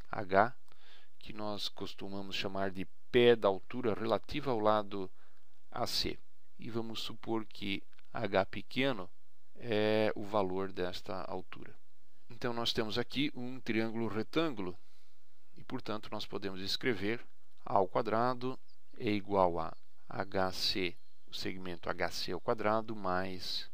H, que nós costumamos chamar de pé da altura relativa ao lado AC AC. E vamos supor que H pequeno é o valor desta altura. Então nós temos aqui um triângulo retângulo e, portanto, nós podemos escrever A ao quadrado é igual a HC, o segmento HC ao quadrado mais